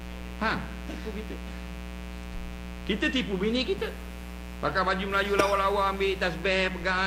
Ha, tipu kita. Kita tipu bini kita. Pakai baju Melayu lawa-lawa ambil tasbih pegang